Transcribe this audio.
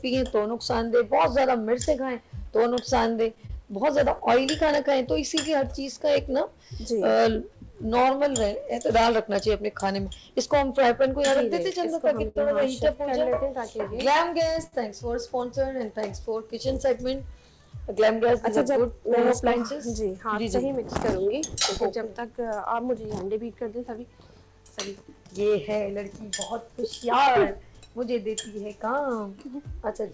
पिए तो नुकसान दे बहुत ज़्यादा मिर्चें खाएं तो नुकसान दे बहुत ज़्यादा ऑयली खाना खाएं तो इसीलिए हर चीज़ का एक ना नॉर्मल रहे एतदाल रखना चाहिए अपने खाने में इसको हम फ्राई पैन को यहाँ रख देते चंदा ताकि थोड़ा हीट अप हो जाए Glam gas thanks for sponsor and thanks for kitchen segment Glam gas अच्छा जब मैं अप्लाइंसेस जी हाँ जी, सही मिक्स करूंगी तो जब तक आप मुझे अंडे बीट कर दें सभी सभी ये है लड़की बहुत खुशियार मुझे देती है काम अच्छा